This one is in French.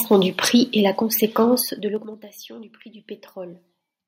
du prix est la conséquence de l'augmentation du prix du pétrole.